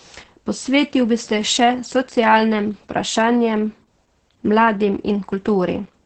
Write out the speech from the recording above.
Posvetil bi se še socialnim vprašanjem, mladim in kulturi.